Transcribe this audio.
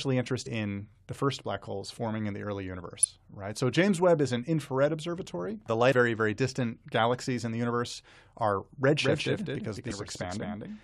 interested in the first black holes forming in the early universe, right? So, James Webb is an infrared observatory. The light very, very distant galaxies in the universe are redshifted because the is expanding